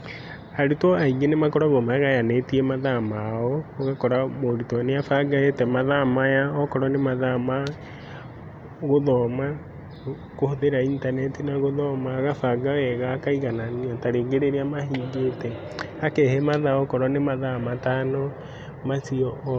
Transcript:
Arutwo aingĩ nĩmakoragwo magayanĩtie mathaa mao, ũgakora mũrutwo nĩ abangĩte mathaa maya okorwo nĩ mathaa ma, gũthoma, kũhũthĩra intanenti na gũthoma, agabanga wega akaiganania, tarĩngĩ marĩa mahingĩte. Akehe mathaa okorwo nĩmathaa matano macio o